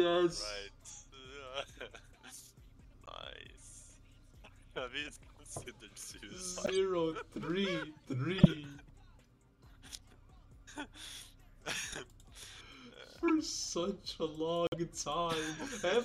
Yes. Right. nice. I mean, it's Considered suicide. Zero three three. For such a long time, ever